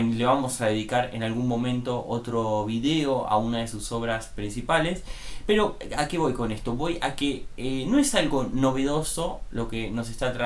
le vamos a dedicar en algún momento otro video a una de sus obras principales. Pero ¿a qué voy con esto? Voy a que eh, no es algo novedoso lo que nos está